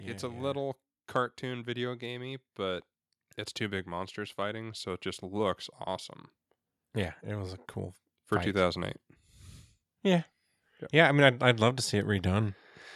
yeah, it's a yeah. little cartoon video gamey, but it's two big monsters fighting, so it just looks awesome. Yeah, it was a cool for 2008. Yeah. yeah. Yeah, I mean, I'd, I'd love to see it redone.